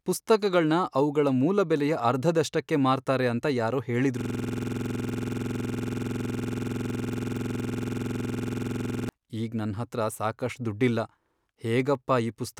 ಪುಸ್ತಕಗಳ್ನ ಅವ್ಗಳ ಮೂಲ ಬೆಲೆಯ ಅರ್ಧದಷ್ಟಕ್ಕೆ ಮಾರ್ತಾರೆ ಅಂತ ಯಾರೋ ಹೇಳಿದ್ರು ಈಗ್ ನನ್ಹತ್ರ ಸಾಕಷ್ಟ್ ದುಡ್ಡಿಲ್ಲ, ಹೇಗಪ್ಪ ಈ ಪುಸ್ತಕ